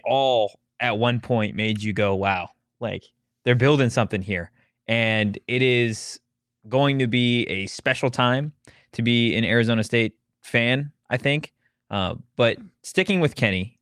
all at one point made you go, "Wow, like they're building something here." And it is going to be a special time to be an Arizona State fan, I think. Uh, but sticking with Kenny,